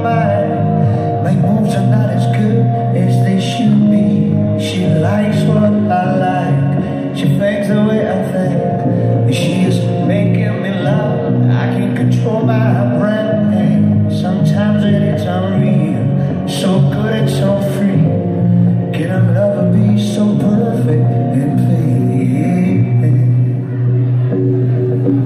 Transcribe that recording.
mind My moves are not as good as they should be She likes what I like She thinks the way I think She is making me love. I can't control my heart.